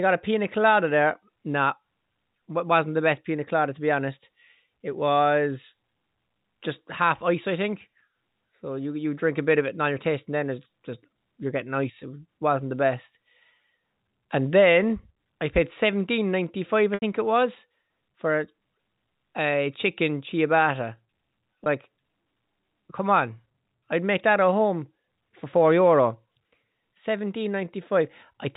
got a pina colada there. Nah, wasn't the best pina colada, to be honest. It was just half ice, I think. So you you drink a bit of it, and all you're tasting then it's just you're getting ice. It wasn't the best. And then I paid seventeen ninety five, I think it was, for a, a chicken ciabatta. Like, come on, I'd make that at home for four euro. 1795. I